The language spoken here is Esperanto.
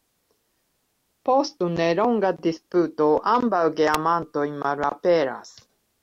Post nelonga disputo, ambaŭ geamantoj malaperas.